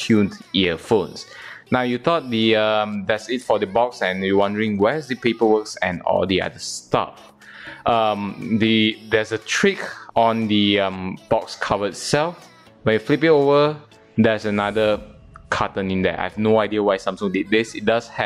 tuned earphones. Now you thought the um, that's it for the box and you're wondering where's the paperwork and all the other stuff. Um, the There's a trick on the um, box cover itself. When you flip it over, there's another carton in there. I have no idea why Samsung did this. It does have